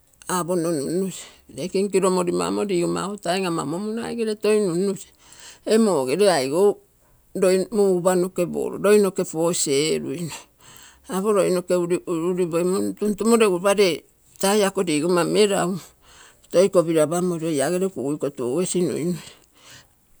apo nno nunusi ree kinkilomolim amo ligonma time ama momuu nai gere toi nunusi ee mogeree aigou. Loi mugupaa pogolo, loi noge boss eruino apo loi noge uriuripoi tantumolo. Egu lopa ree tai ako ligonma meragu toi kopilo apamolilo ia gere kugui kotugogesi nunusi